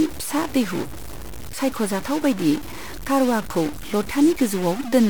फिसा दैहु, सायख' जाथाव बाइदियै कारवाखौ ल'थानि गोजौआव